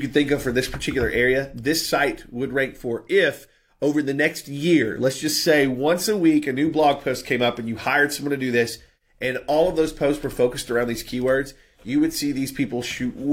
could think of for this particular area, this site would rank for if over the next year, let's just say once a week, a new blog post came up and you hired someone to do this, and all of those posts were focused around these keywords, you would see these people shoot way